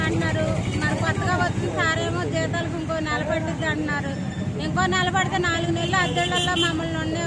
చేయమంటున్నారు మరి కొత్తగా వచ్చి సారేమో జీతాలకు ఇంకో నెల పట్టిద్ది అంటున్నారు ఇంకో నెల పడితే నాలుగు నెలలు అద్దెళ్ళల్లో మమ్మల్ని ఉండేవారు